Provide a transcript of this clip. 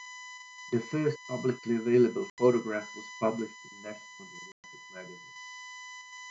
The first publicly available photograph was published in "National Geographic" magazine.